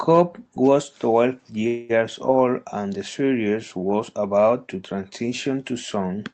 Cobb was twelve years old, and the series was about to transition to sound.